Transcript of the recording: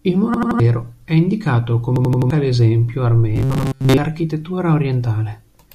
Il monastero è indicato come un locale esempio armeno di architettura orientale.